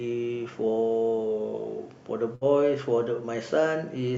if for the boy for my son is